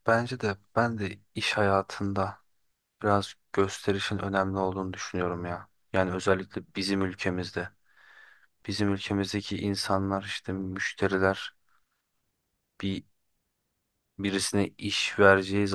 Bence de ben de iş hayatında biraz gösterişin önemli olduğunu düşünüyorum ya. Yani özellikle bizim ülkemizde. Bizim ülkemizdeki insanlar işte müşteriler bir birisine iş vereceği